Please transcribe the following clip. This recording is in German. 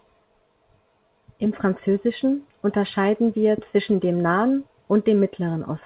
Im Französischen unterscheiden wir zwischen dem Nahen und dem Mittleren